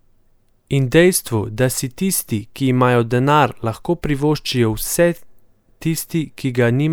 In dejstvu, da si tisti, ki imajo denar, lahko privoščijo vse, tisti, ki ga